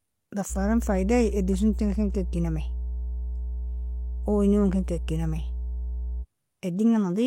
Dafarn faidai adie sontinga ken kikenami, oynigon ken kikenami, adinga